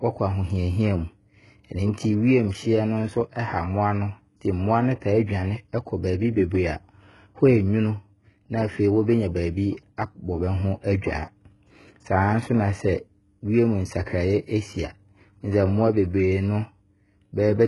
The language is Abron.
wɔkɔ ahohiahia mu. Ɛno nti wiem hyeɛ no ha mmoa no. Ɛno nti, mmoa taa dwane kɔ baabi bebree hɔ ɛnwunu, na afei bɛbɛnya baabi abɔ bɛho